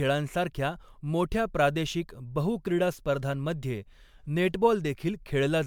खेळांसारख्या मोठ्या प्रादेशिक बहु क्रीडा स्पर्धांमध्ये नेटबॉल देखील खेळला